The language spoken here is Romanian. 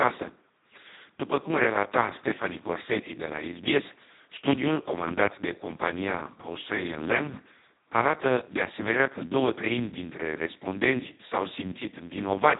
acasă. După cum relata Stefani Corsetti de la SBS, studiul comandat de compania Australian Lamb arată de asemenea că două treimi dintre respondenți s-au simțit vinovați